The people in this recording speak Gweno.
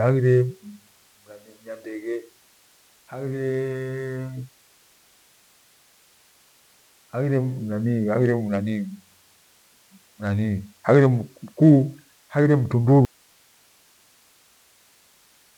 mnyandeghe, haghire nanii nani haghire mkuu, haghire maghiri, haghire mturuni,